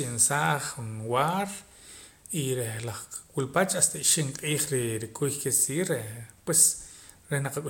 nriq'axinsaa junwaar y reh wila pach hasta reh ixib' q'iij rikuy quiere decir ke pues reh naqak'uxum